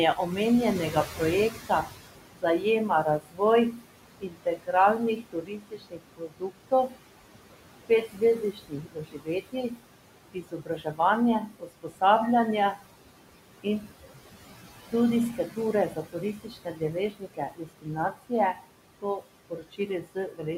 omenjenega projekta zajema razvoj integralnih turističnih produktov, petzvezdničnih doživetij, izobraževanja, usposabljanja in študijske ture za turistične deležnike destinacije, so sporočili z